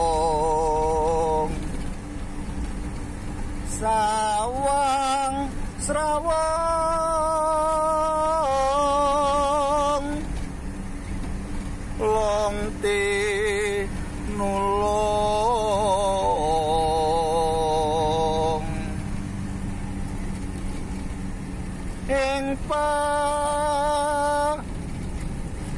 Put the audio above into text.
sawang serawang longti nulung ing